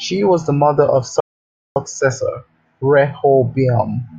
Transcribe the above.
She was the mother of successor, Rehoboam.